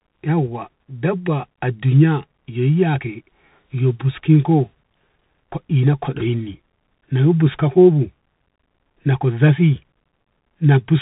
Yauwa dabba a dunya yo iyyake yo buskin ko ko ina koɗoyyinni nohin buskokoibu na ko zasi na